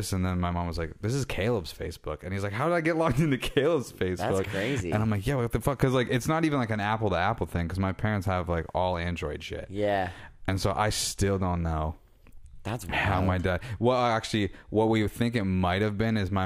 And then my mom was like, "This is Caleb's Facebook." And he's like, "How did I get logged into Caleb's Facebook?" That's crazy. And I'm like, "Yeah, what the fuck?" Because like it's not even like an Apple to Apple thing. Because my parents have like all Android shit. Yeah. And so I still don't know that's wild. how my dad. Well, actually, what we think it might have been is my